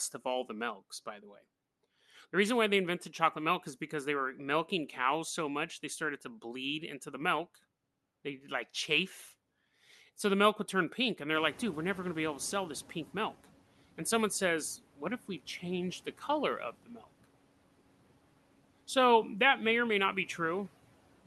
of all the milks, by the way. The reason why they invented chocolate milk is because they were milking cows so much they started to bleed into the milk. They like chafe. So the milk would turn pink, and they're like, dude, we're never going to be able to sell this pink milk. And someone says, what if we change the color of the milk? So that may or may not be true,